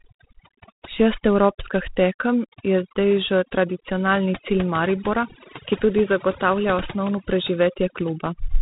Šest evropskih tekem je zdaj že tradicionalni cilj Maribora, ki tudi zagotavlja osnovno preživetje kluba.